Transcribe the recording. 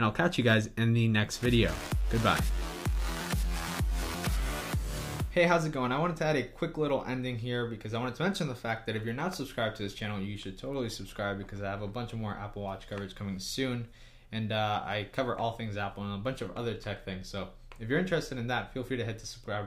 and I'll catch you guys in the next video. Goodbye. Hey, how's it going? I wanted to add a quick little ending here because I wanted to mention the fact that if you're not subscribed to this channel, you should totally subscribe because I have a bunch of more Apple Watch coverage coming soon. And uh, I cover all things Apple and a bunch of other tech things. So if you're interested in that, feel free to hit the subscribe